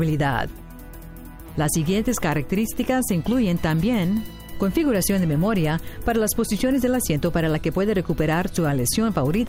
estabilidad. Las siguientes características incluyen también configuración de memoria para las posiciones del asiento para la que puede recuperar su lesión favorita